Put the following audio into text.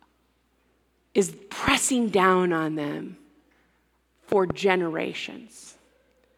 is pressing down on them for generations.